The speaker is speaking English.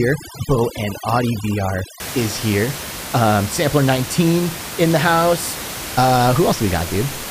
here. Bo and Audi VR is here. Um, Sampler 19 in the house. Uh, who else do we got, dude?